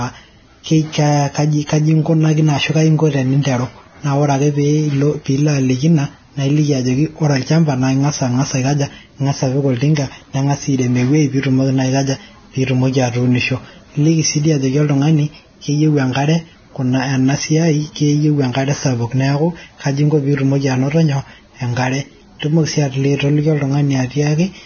kai inkunakino ashuu kayii inko teninteru naa oree akee pee ilo peeilo aliki ina naa iliki ajoki ore orchampa naa ing'asa aikaja ing'asa apik oltinka neng'asae airem ewei piitumoki naa aikaja piitumoki atuunisho nintoki sii dii ajoki oltung'ani keyieu enkare ena siai keyieu enkare sapuk neeku kaji inko piitumoki anoto nyoo enkare itumoki sii atoliki oltung'ani atiakii